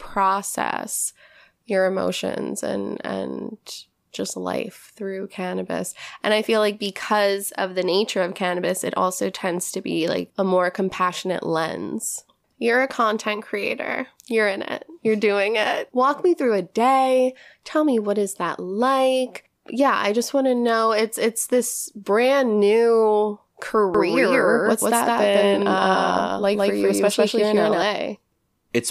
process your emotions and, and, just life through cannabis. And I feel like because of the nature of cannabis, it also tends to be like a more compassionate lens you're a content creator. You're in it. You're doing it. Walk me through a day. Tell me what is that like? Yeah, I just want to know it's it's this brand new career. What's that been uh like for you, especially here in LA? It's